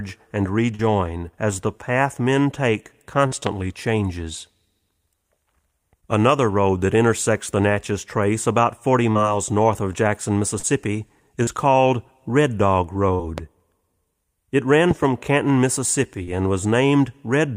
and rejoin as the path men take constantly changes. Another road that intersects the Natchez Trace about 40 miles north of Jackson, Mississippi, is called Red Dog Road. It ran from Canton, Mississippi, and was named Red